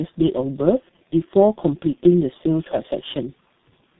date of birth before completing the sale transaction